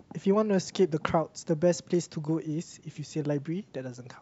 if you want to escape the crowds the best place to go is if you say library that doesn't count